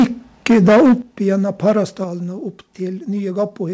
gikk da opp gjennom Parasdalen og opp til nye Gappohytta.